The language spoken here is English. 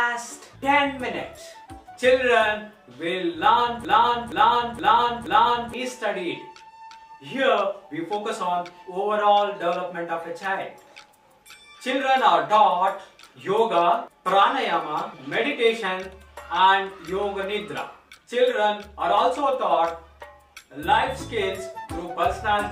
just 10 minutes. Children will learn to is studied. Here we focus on overall development of a child. Children are taught yoga, pranayama, meditation and yoga nidra. Children are also taught life skills through personality